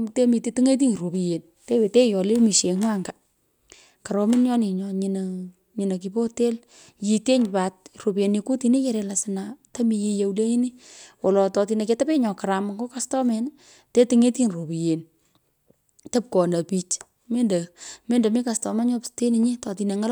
kutem, tingetinyi, ropyen, tewetenyi, yole misherg’u anga. Koromun nyoni nyino kipo hoteli. Yitenyi pat repyeniku otini kerelenyi asna, tomita moketepenyinye nyo karam nyo kastomen tetiny’etinyi ropuyen, topkono pich. Mendo mi kastoma nyo pasteninyi to tino